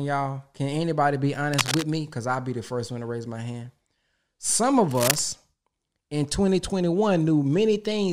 y'all can anybody be honest with me? Because I'll be the first one to raise my hand. Some of us in 2021 knew many things